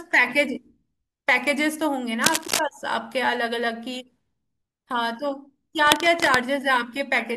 package packages तो होंगे ना आपके पास आपके अलग अलग की हाँ तो क्या क्या चार्जेस है आपके